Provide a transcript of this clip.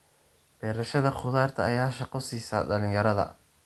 Beerashada khudaarta ayaa shaqo siisa dhalinyarada.